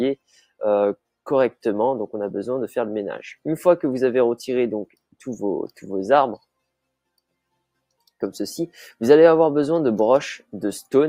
euh, correctement, donc on a besoin de faire le ménage. Une fois que vous avez retiré donc tous vos, arbres, comme ceci, vous allez avoir besoin de broches de stone,